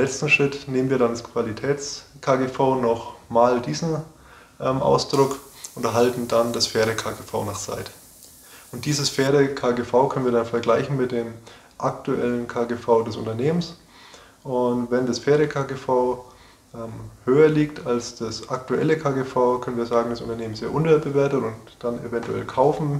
letzten Schritt nehmen wir dann das Qualitäts-KGV noch mal diesen ähm, Ausdruck und erhalten dann das faire KGV nach Zeit. Und dieses faire KGV können wir dann vergleichen mit dem aktuellen KGV des Unternehmens und wenn das PferdekKGV ähm, höher liegt als das aktuelle KGV, können wir sagen, das Unternehmen ist sehr unterbewertet und dann eventuell kaufen,